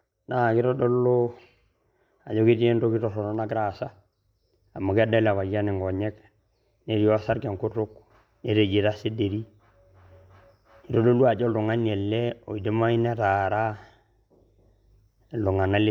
naa kitodolu ajo ketii entoki torrono nagira aasa amu kedo ele payian nkonyek, nedo enkutuk, netejiaita sederi. Kitodolu ajo olyung`ani ele oidimayu netaara iltung`anak le